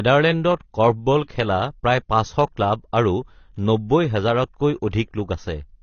নেদাৰলেণ্ডত কৰ্ফবল খেলা প্ৰায় ৫০০ ক্লাব আৰু ৯০,০০০ তকৈ অধিক লোক আছে।